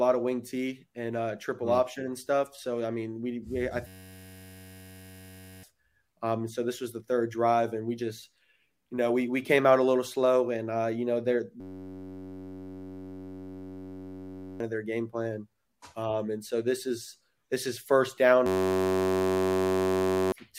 lot of wing T and uh, triple mm-hmm. option and stuff. So, I mean, we, we I think Um, so this was the third drive, and we just you know, we, we came out a little slow and, uh, you know, their, their of their game plan. Um, and so this is this is first down,